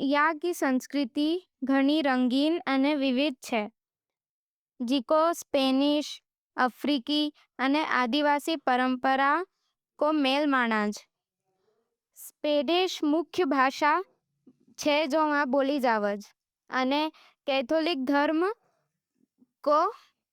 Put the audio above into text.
रो संस्कृति घणो रंगीन अने विविध छे, जिको स्पेनिश, अफ्रीकी अने आदिवासी परंपरावां को मेल मानांझ। स्पेनिश मुख्य भाषा होवे, अने कैथोलिक धर्म